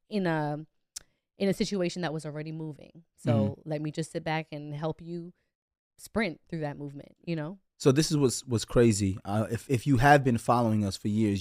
in a in a situation that was already moving. So mm-hmm. let me just sit back and help you sprint through that movement. You know. So this is what's what's crazy. Uh, if if you have been following us for years,